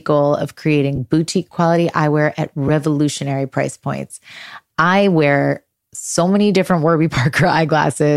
goal of creating boutique quality eyewear at revolutionary price points. I wear so many different Warby Parker eyeglasses